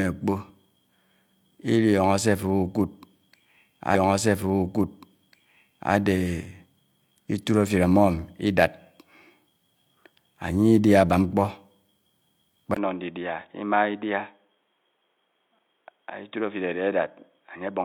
ákpo ilòngò sé àfò ábukud ádè itud áfid ámò idàd ányè idiàhà ábà ákpènò ndidiá imàghà